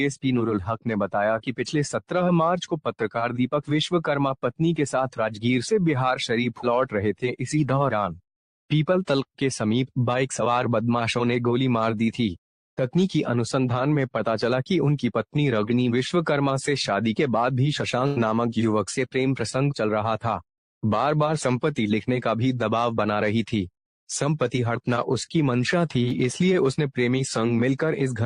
DSP Nurul हक ने बताया कि पिछले 17 मार्च को पत्रकार दीपक विश्वकर्मा पत्नी के साथ राजगीर से बिहार शरीफ लौट रहे थे इसी दौरान पीपल तल के समीप बाइक सवार बदमाशों ने गोली मार दी थी तकनीकी अनुसंधान में पता चला कि उनकी पत्नी रगनी विश्वकर्मा से शादी के बाद भी शशांक नामक युवक से प्रेम प्रसंग चल रहा था बार बार संपत्ति लिखने का भी दबाव बना रही थी संपत्ति हड़पना उसकी मंशा थी इसलिए उसने प्रेमी संग मिलकर इस